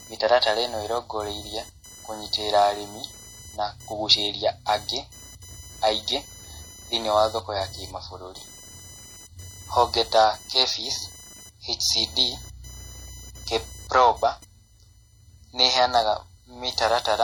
Mĩtaratara ĩno ĩrongoreirie kũnyitĩrĩra arĩmi, na kũgucĩrĩria angĩ, aingĩ, thĩiniĩ wa thoko ya kĩmabũrũri. Honge ta KEPHIS, HCD, KEPROBA, nĩ iheanaga mĩtaratara